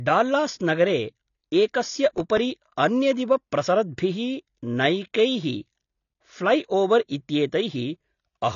Dallas नगरे एकस्य उपरि अन्यदिव प्रसरद्भिः नैकैः फ्लैओवर् इत्येतैः